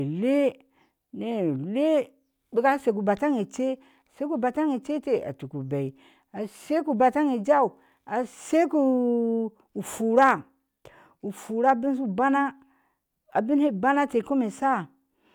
lea tee le bik a hek u bataŋ a shek u bataŋa ce teeh a tuk ubei a shek u bataŋ ejau a shek ufura, ufura ubin shu bana abin she bona eh kom asha